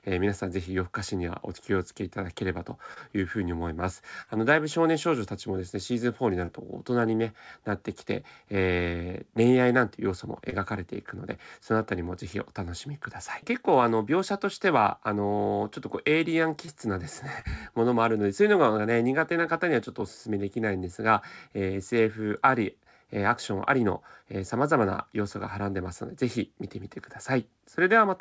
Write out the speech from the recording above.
えー、皆さんぜひ夜更かしにはお気をつけいただければというふうに思います。あの、だいぶ少年少女たちもですね、シーズン4になると大人に、ね、なってきて、えー、恋愛なんて要素も描かれていくので、そのあたりもぜひお楽しみください。結構あの、描写としては、あのちょっとこう、エイリアン気質なですね ものもあるので、そういうのがね、苦手な方にはちょっとお勧めできないんですが、えー、SF あり、えー、アクションありの、えー、様々な要素がはらんでますので、是非見てみてください。それではま